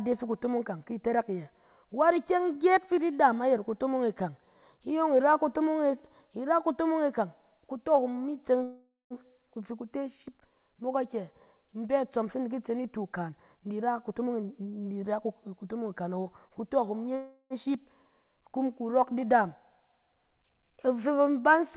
ide kutomong kang ifi tɛrɛk iyɛ, wat ikyɛng gyet fi i di daam ayɛt kutomong e kang, iyɔng i ra kutomong e, i ra kutomong e kang, kutɔ hom mi tse, ku tsi ku te ship mok akyɛ in bɛ itsɔm fi in di ki tse nitu kan, in di ra kutomong e, in di ra ku-kutomong ikan awo, kutɔ hom nye ship, nkum kurɔk di daam. In fin ban sɛ